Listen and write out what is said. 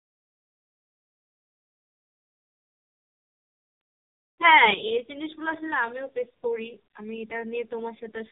হ্যাঁ এই জিনিসগুলো আসলে আমিও ফেস করি আমি এটা নিয়ে তোমার সাথে